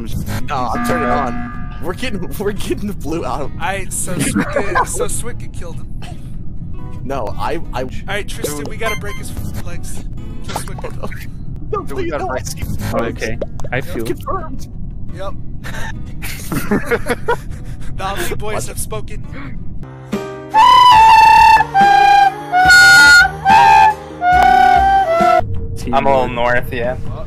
shit. No, I'm turning on. We're getting, we're getting the blue out. I so Swick. so Swick killed him. No, I, I. All right, Tristan, Dude. we gotta break his legs. Kill Swicka. No, no, Oh, okay, I feel. Confirmed. Yep. the Omnibois have spoken. I'm a little north, yeah.